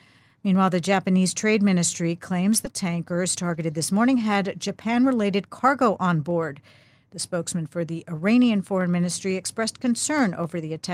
Meanwhile, the Japanese Trade Ministry claims tankers targeted this morning had Japan related cargo on board. The spokesman for the Iranian Foreign Ministry expressed concern over the attack